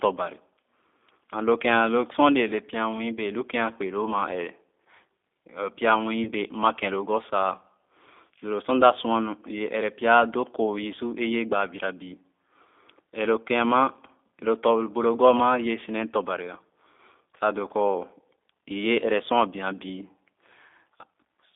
tõban lokẽa sor alii bẽẽ lepianwii wee lu keapeloo maaẽẽ nyõbẽẽ pyanwii bẽẽ mma kẽ logor sa sor mda sua nu aawee ere pya adokõõe wee birabii eloo ke ama bu loogor eukee su nee tõ bari sa dõõ kõ ããweeere sore beabii